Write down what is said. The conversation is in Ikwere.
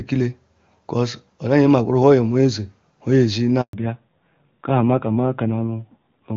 ekile because odu nye magu ruwhor yomueze nuhu oyizi na bia, ka bu maka maa kanu anu